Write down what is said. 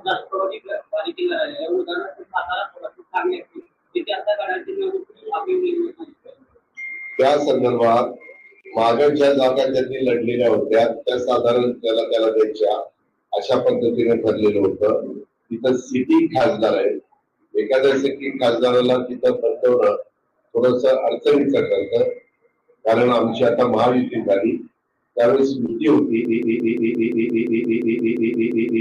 त्या संदर्भात मागच्या जागा त्यांनी लढलेल्या होत्या त्या साधारण त्याला त्याला द्यायच्या अशा पद्धतीने ठरलेलं होतं तिथं सिटी खासदार आहे एखाद्या सिटी खासदाराला तिथं बसवणं थोडस अडचणीचं करत कारण आमची आता महायुती झाली त्यावेळेस युती होती